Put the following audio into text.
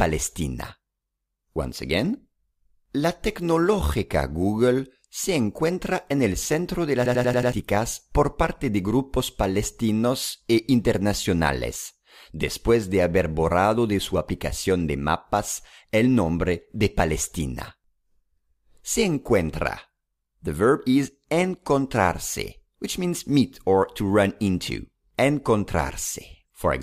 Palestina. Once again, la tecnológica Google se encuentra en el centro de las críticas por parte de grupos palestinos e internacionales, después de haber borrado de su aplicación de mapas el nombre de Palestina. Se encuentra. The verb is encontrarse, which means meet or to run into encontrarse. For